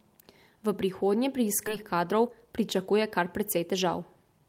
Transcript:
V prihodnje pri iskanju kadrov pričakuje kar precej težav.